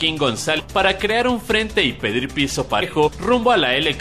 González para crear un frente y pedir piso parejo rumbo a la